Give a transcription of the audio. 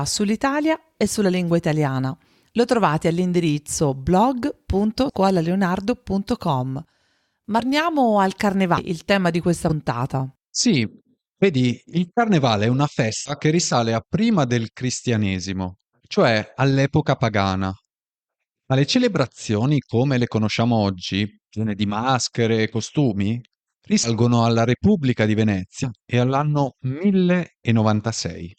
sull'Italia e sulla lingua italiana. Lo trovate all'indirizzo blog.scuolaleonardo.com. Ma torniamo al carnevale, il tema di questa puntata. Sì, vedi, il carnevale è una festa che risale a prima del cristianesimo, cioè all'epoca pagana. Ma le celebrazioni come le conosciamo oggi, piene di maschere e costumi, risalgono alla Repubblica di Venezia e all'anno 1096.